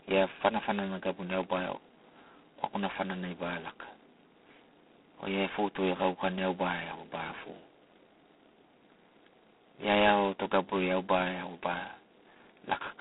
ia fanafana na gabunai au bara iaḡo kwakuna fana nai au ba laka o ḡia efouto ḡarukanai au bara iaḡo bara fou ḡia eharoroto gaburiai au bara iaḡo ba lakakau